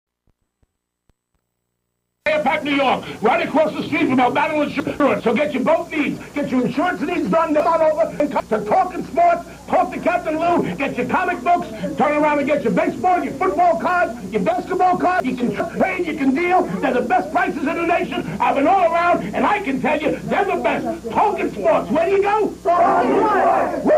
Mahopac New York, right across the street from our battle insurance. So get your boat needs, get your insurance needs done, then come on over to Talkin' Sports, talk to Captain Lou, get your comic books, turn around and get your baseball, your football cards, your basketball cards. You can trade, you can deal. They're the best prices in the nation. I've been all around, and I can tell you, they're the best. Talkin' Sports, where do you go?